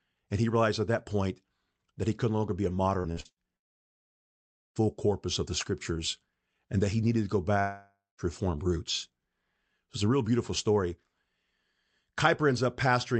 And he realized at that point that he could no longer be a modernist, full corpus of the scriptures and that he needed to go back Reform roots. It was a real beautiful story. Kuyper ends up pastoring